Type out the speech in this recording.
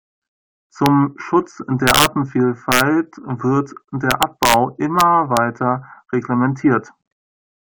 Zum Schutz der Artenvielfalt wird der Abbau immer weiter reglementiert.